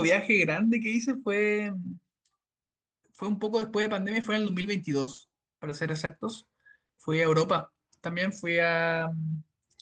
viaje grande que hice fue, fue un poco después de pandemia, fue en el 2022, para ser exactos. Fui a Europa, también fui a,